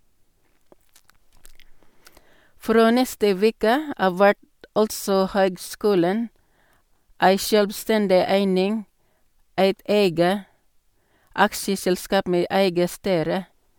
Frå neste veke av vert altså høgskulen ei sjølvstendig eining, eit eige aksjeselskap med eige styre.